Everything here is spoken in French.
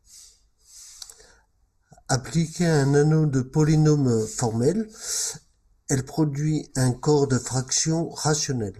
Appliquée à un anneau de polynômes formels, elle produit un corps de fractions rationnelles.